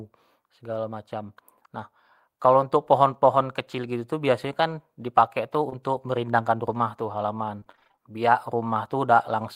segalo macam, nah kalo untuk pohon-pohon kecil gitu biasonyo kan di pakek nyo untuk merindangkan rumah tu, halaman, biak rumah tu dak langsung